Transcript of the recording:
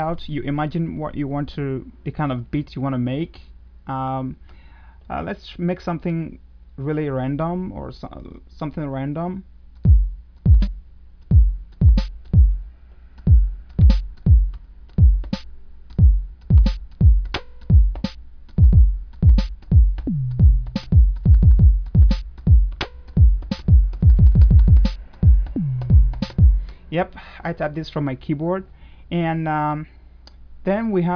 out, you imagine what you want to, the kind of beat you want to make. Um, uh, let's make something really random or so, something random. Yep, I tap this from my keyboard and um, then we have